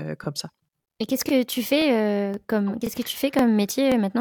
comme ça. Et qu'est-ce que tu fais comme oh. qu'est-ce que tu fais comme métier maintenant,